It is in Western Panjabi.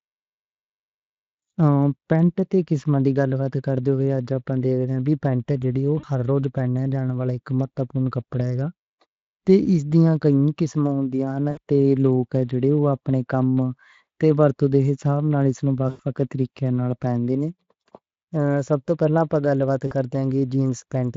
پینٹ تے کِسماں دی گَل واد کر دے ہاں کہ آج اسی ویکھدے ہاں کہ پینٹ جیہڑی ہر روز پہنے ہاں۔